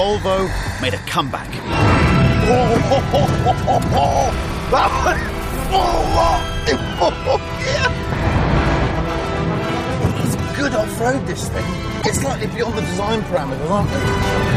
Volvo made a comeback. Oh, yeah could off-road this thing. It's slightly beyond the design parameters, aren't they?